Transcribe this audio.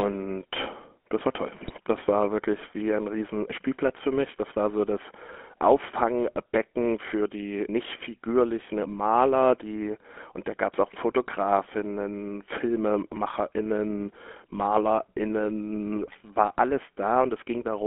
Und das war toll. Das war wirklich wie ein riesen Spielplatz für mich. Das war so das Auffangbecken für die nicht figürlichen Maler, die, und da gab es auch Fotografinnen, FilmemacherInnen, MalerInnen. Es war alles da und es ging darum,